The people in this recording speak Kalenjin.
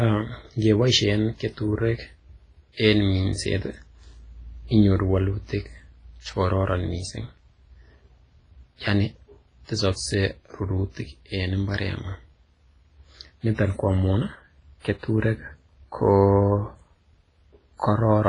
Ingiboisien keturek en minset inyoru walutik che kororon mising. Yani tesokse rurutik en mbareng'ung. Niton ko amun keturek ko kororn